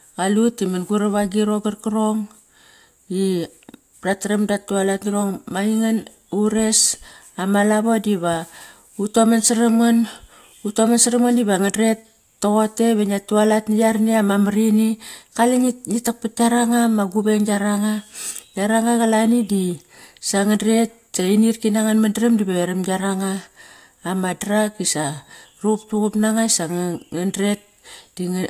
qalut da mun-gurap agirong qar karong i ratram ta tualat nirong ba aingan ures ama lavo diva ut toman saram ngan Utoman saram ngan iva ngandret toqote ive ngia tualat narani ama mar ini. Kale ngit tak pat kiaranga ma guveng kiaranga. Yaranga qalani di sa ngandret, sa inirki nangan mandram da veram kiaranga. Ama drag disa ruqup tuqup nanga sa ngan dret, da